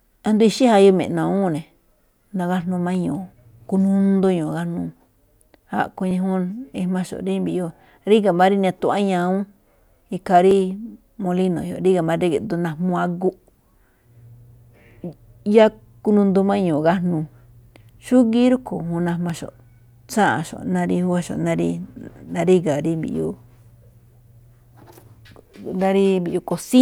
asndo ixí jayu me̱ꞌno̱ awúun ne̱, nagájnuu máꞌ ño̱o̱, kunundu ño̱o̱ nagájnuu. A̱ꞌkhue̱n ñajuun ijmaxo̱ꞌ rí mbiꞌyuu, ríga̱ mbá rí nituaꞌán ñawún, ikhaa rí molíno̱ ge̱jioꞌ, ríga̱ máꞌ ríge̱ꞌ asndo na̱jmuu agu. yáá kunundu máꞌ ñu̱u̱ igájnuu, xúgíí rúꞌkue̱n juun najmaxo̱ꞌ, tsáa̱nꞌ ná rí juwaxo̱ꞌ ná rí ríga̱, mbiꞌyuu, ná rí mbiꞌyuu kosína̱,